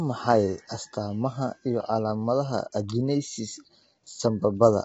maxay astamaha iyo calaamadaha agenesis sambabada?